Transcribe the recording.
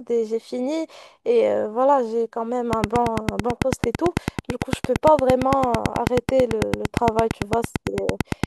et j'ai fini et euh, voilà, j'ai quand même un bon, un bon poste et tout. Du coup, je peux pas vraiment euh, arrêter le, le travail, tu vois. c'est- euh,